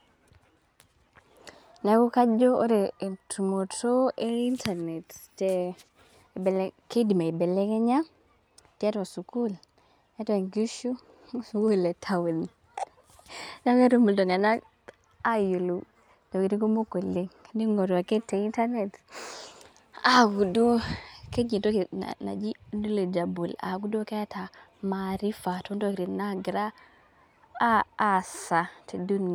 neeku kajo ore entumoto e internet keidim aibelekenya tiatua sukuul tiatua sukuul tiatua nkishu. sukuul te taon. neeku ketum iltunganak aayiolou intokitin kumok oleng ningoru ake te internet aapuo duo entoki naji dualgeble aaku duo keeta maarifa too ntokitin nagira aasa